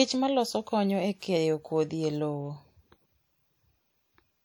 kich maloso konyo e keyo kodhi e lowo.